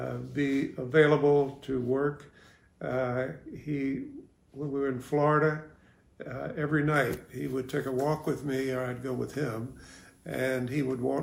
be available to work. Uh, he, when we were in Florida, uh, every night he would take a walk with me, or I'd go with him, and he would want